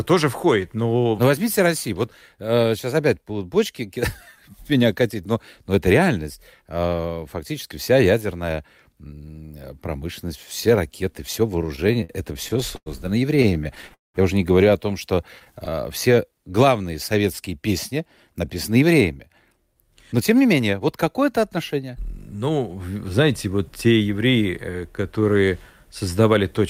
тоже входит, но... Ну, возьмите Россию. Вот э, сейчас опять будут бочки меня катить, но, но это реальность. Э, фактически вся ядерная Э, промышленность, все ракеты, все вооружение, это все создано евреями. Я уже не говорю о том, что э, все главные советские песни написаны евреями. Но тем не менее, вот какое это отношение. Ну, знаете, вот те евреи, э, которые создавали то, о